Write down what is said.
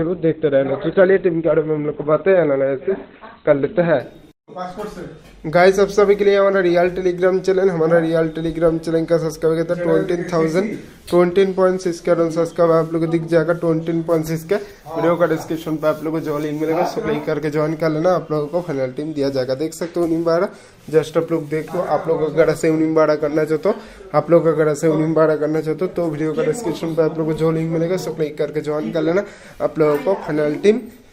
जरूर देखते रहना तो चलिए टीम के बारे में हम लोग को बातें एनालिसिस कर लेते हैं गाइस आप सभी के लिए हमारा रियल टेलीग्राम चैनल हमारा रियल टेलीग्राम चैनल का सब्सक्राइब किया था twenty thousand twenty point six का सब्सक्राइब आप लोग को दिख जाएगा ट्वेंटीन पॉइंट सिक्स का वीडियो का डिस्क्रिप्शन पे आप लोग को जो लिंक मिलेगा सो हाँ। लिंक करके ज्वाइन कर लेना आप लोगों को फाइनल टीम दिया जाएगा देख सकते हो बारह जस्ट आप लोग देखो हाँ। आप लोग अगर ऐसे बारह करना चाहते हो आप लोग अगर ऐसे बारह हाँ। करना चाहते हो तो वीडियो का डिस्क्रिप्शन पर आप लोग को जो लिंक मिलेगा सो लिंक करके ज्वाइन कर लेना आप लोगों को फाइनल टीम